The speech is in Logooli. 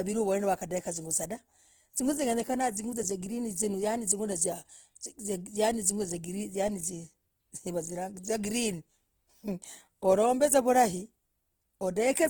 zinoo, dahvee. ku. kuramazirah, zuguzah zindai. kulindolah. kumbirikwange. kwiritumira. hisuzaa. no. mtree. ndakuvarah,